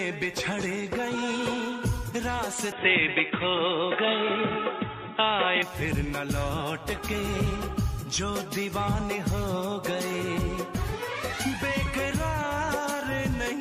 बिछड़ गई रास्ते बिखो गए आए फिर न लौट के जो दीवान हो गए बेकरार